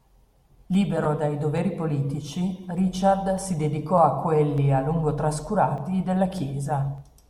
Libero dai doveri politici Richard si dedicò a quelli, a lungo trascurati, della Chiesa.